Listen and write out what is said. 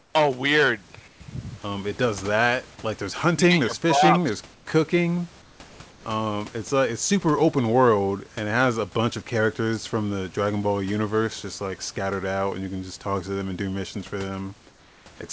oh weird um it does that like there's hunting there's fishing there's cooking um it's like it's super open world and it has a bunch of characters from the dragon ball universe just like scattered out and you can just talk to them and do missions for them